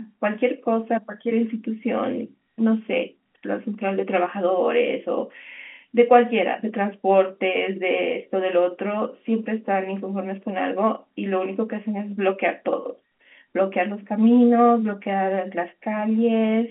Cualquier cosa, cualquier institución, no sé, la central de trabajadores o de cualquiera, de transportes, de esto, del otro, siempre están inconformes con algo y lo único que hacen es bloquear todo. Bloquear los caminos, bloquear las calles.